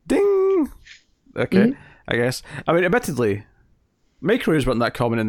ding. Okay. Mm-hmm. I guess. I mean, admittedly, microwaves weren't that common in